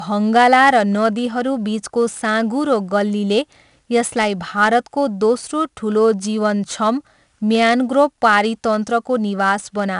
भङ्गाला र नदीहरूबिचको साँघुरो गल्लीले यसलाई भारतको दोस्रो ठुलो जीवनक्षम म्यान्ग्रोभ पारितन्त्रको निवास